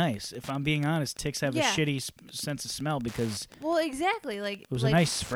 nice. If I'm being honest, ticks have Yeah. a shitty s- sense of smell because Well, exactly. Like it was a nice